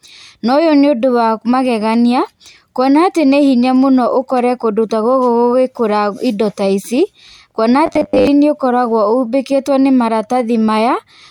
na ũyũ nĩ ũndũ wa magegania kũona atĩ nĩ hĩnya mũno ũkore kũndũ ta gũkũ gũgĩkũra indo ta ici kũona atĩ tĩri nĩ ũkoragwo ũmbĩkĩtwo nĩ maratathi maya